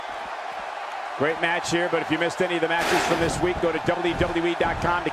Great match here, but if you missed any of the matches from this week, go to WWE.com to